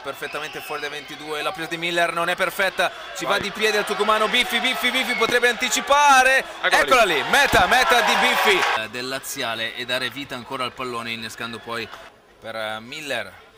perfettamente fuori dai 22 la presa di Miller non è perfetta ci Vai. va di piede al Tucumano Biffi Biffi Biffi potrebbe anticipare Eccoli. eccola lì meta meta di Biffi eh, del laziale e dare vita ancora al pallone innescando poi per eh, Miller